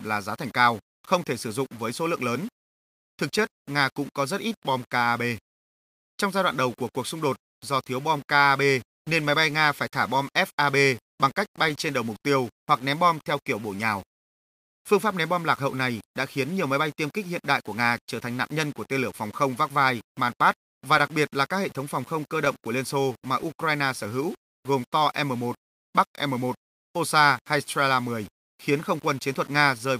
là giá thành cao, không thể sử dụng với số lượng lớn Thực chất, Nga cũng có rất ít bom KAB. Trong giai đoạn đầu của cuộc xung đột, do thiếu bom KAB nên máy bay Nga phải thả bom FAB bằng cách bay trên đầu mục tiêu hoặc ném bom theo kiểu bổ nhào. Phương pháp ném bom lạc hậu này đã khiến nhiều máy bay tiêm kích hiện đại của Nga trở thành nạn nhân của tên lửa phòng không vác vai Manpad và đặc biệt là các hệ thống phòng không cơ động của Liên Xô mà Ukraine sở hữu, gồm To M1, Bắc M1, Osa hay Strela 10, khiến không quân chiến thuật Nga rơi